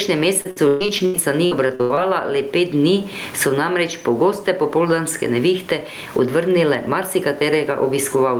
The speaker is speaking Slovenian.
prejšnjem mesecu žičnica ni obratovala le pet dni, so namreč pogoste popoldanske nevihte odvrnile marsikaterega obiskovalca.